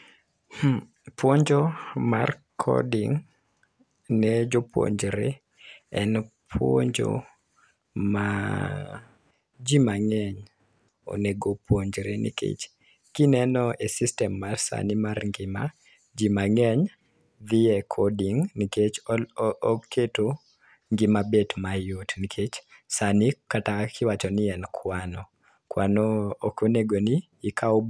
Puonjo mar coding ne jopuonjre en puonjo ma jii mang'eny onego puonjre nikech kineno e system ma sani mar ngima jii mang'eny dhi e coding nikech oketo ngima bet mayot nikech sani kiwacho ni en kwano, kwano ok onego ni iwako